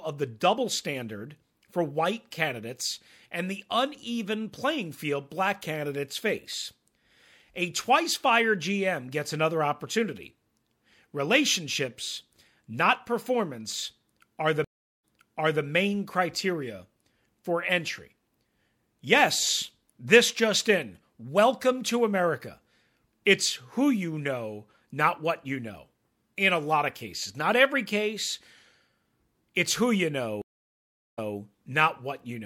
of the double standard for white candidates and the uneven playing field black candidates face. A twice fired GM gets another opportunity. Relationships, not performance, are the main criteria for entry. Yes, this just in. Welcome to America. It's who you know, not what you know, in a lot of cases. Not every case. It's who you know, not what you